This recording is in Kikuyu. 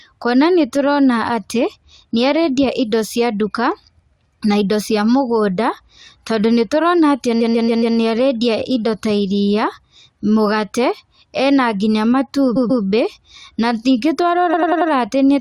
Kuona nĩ tũrona atĩ, nĩ arendia indo cia nduka, na indo cia mũgũnda, tondũ nĩ tũrona atĩ nĩ arendia indo ta iriia, mũgate, ena nginya matumbĩ. Na ningĩ twarora atĩ nĩ